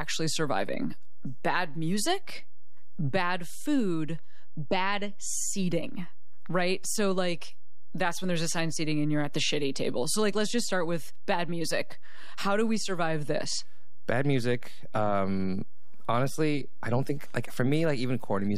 actually surviving bad music, bad food, bad seating, right? So, like, that's when there's assigned seating and you're at the shitty table. So, like, let's just start with bad music. How do we survive this? Bad music. Um, honestly, I don't think like for me, like even corny